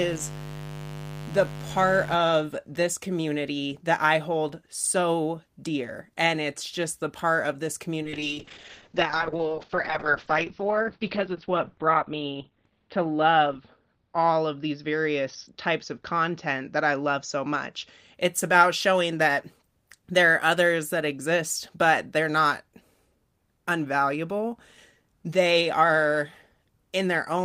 is the part of this community that I hold so dear. And it's just the part of this community that I will forever fight for because it's what brought me to love all of these various types of content that I love so much. It's about showing that there are others that exist, but they're not unvaluable they are in their own